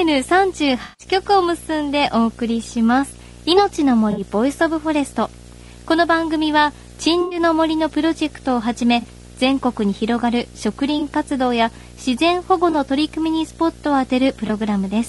JFN38 曲を結んでお送りします命の森ボイスオブフォレストこの番組は鎮の森のプロジェクトをはじめ全国に広がる植林活動や自然保護の取り組みにスポットを当てるプログラムで